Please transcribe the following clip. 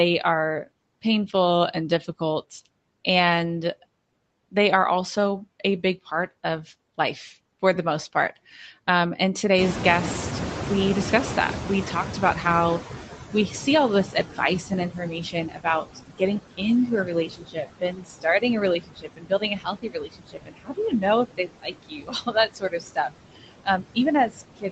They are painful and difficult, and they are also a big part of life for the most part. Um, and today's guest, we discussed that. We talked about how we see all this advice and information about getting into a relationship and starting a relationship and building a healthy relationship and how do you know if they like you all that sort of stuff um, even as kids like